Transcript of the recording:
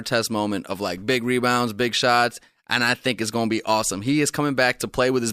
Artest moment of like big rebounds, big shots, and I think it's gonna be awesome. He is coming back to play with his